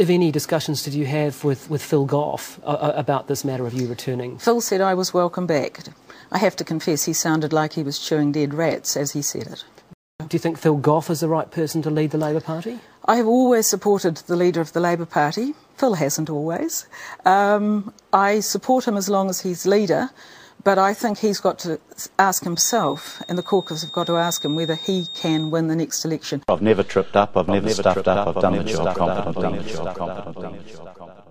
if any, discussions did you have with, with Phil Goff uh, uh, about this matter of you returning? Phil said I was welcome back. I have to confess, he sounded like he was chewing dead rats as he said it. Do you think Phil Goff is the right person to lead the Labour Party? I have always supported the leader of the Labour Party. Phil hasn't always. Um, I support him as long as he's leader. But I think he's got to ask himself, and the caucus have got to ask him whether he can win the next election. I've never tripped up, I've, I've never, never stuffed up, up, I've, I've done the job competently.